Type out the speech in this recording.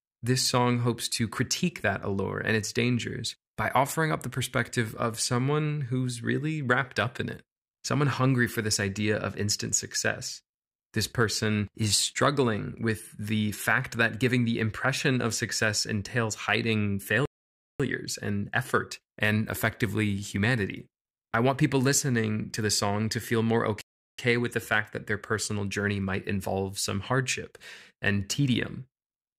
This song hopes to critique that allure and its dangers by offering up the perspective of someone who's really wrapped up in it, someone hungry for this idea of instant success. This person is struggling with the fact that giving the impression of success entails hiding failures and effort and effectively humanity. I want people listening to the song to feel more okay with the fact that their personal journey might involve some hardship and tedium.